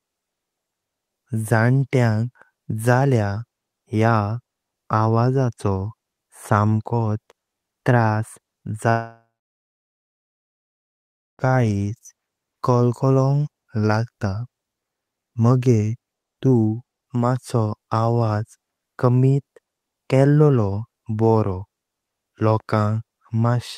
जणत्यांग झाल्या ह्या आवाजचो समकोट त्रास कळीज कलकलों लगता। मगे तूं मत्सो आवाज कमीत केल्लो बारो, लोकांग माते